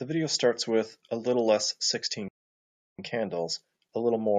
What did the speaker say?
video starts with "A Little Less "Sixteen Candles", a Little More